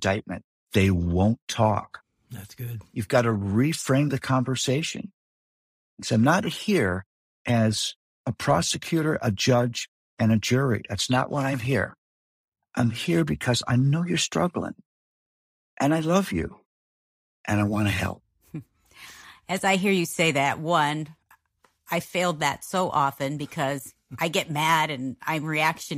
indictment, they won't talk. That's good. You've got to reframe the conversation. So I'm not here as a prosecutor, a judge, and a jury. That's not why I'm here. I'm here because I know you're struggling and I love you and I want to help as I hear you say that, one, I failed that so often because I get mad and I'm reactionary.